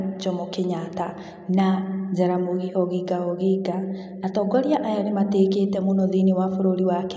Jomo Kenyatta na Jaramogi Oginga Oginga. Atongoria aya nĩ matĩĩkĩte mũno thĩinĩ wa bũrũri wa